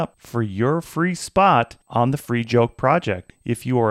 up for your free spot on the free joke project. If you are a